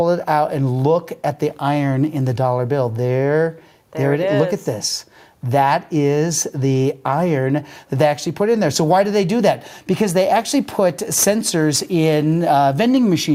it out and look at the iron in the dollar bill. There, there, there it is. Look at this. That is the iron that they actually put in there. So why do they do that? Because they actually put sensors in uh, vending machines,